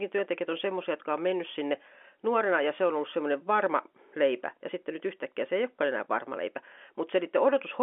työntekijät on semmoisia, jotka on mennyt sinne nuorena ja se on ollut semmoinen varma leipä. Ja sitten nyt yhtäkkiä se ei olekaan enää varma leipä. Mutta se niiden